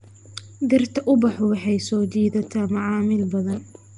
Dhirta ubaxu waxay soo jiidataa macaamiil badan.